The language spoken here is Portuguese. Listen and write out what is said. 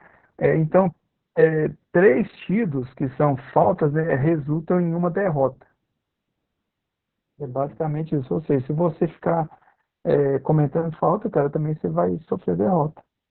É, então, é, três tidos que são faltas, né, resultam em uma derrota. É basicamente isso. Ou seja, se você ficar eh, cometendo falta, cara, também você vai sofrer derrota.